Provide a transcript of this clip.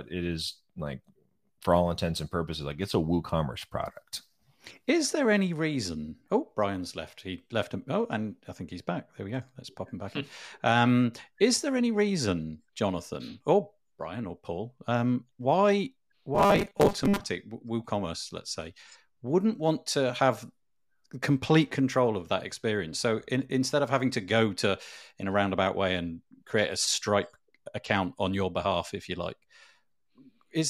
it is like for all intents and purposes, like it's a WooCommerce product. Is there any reason? Oh, Brian's left. He left him. Oh, and I think he's back. There we go. Let's pop him back in. Um, is there any reason, Jonathan or Brian or Paul, um, why why Automattic WooCommerce, let's say, wouldn't want to have complete control of that experience? So in, instead of having to go to in a roundabout way and create a Stripe account on your behalf, if you like, is